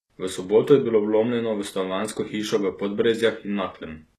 V soboto je bilo vlomljeno v stanovanjsko hišo v Podbrezjah in Naklem.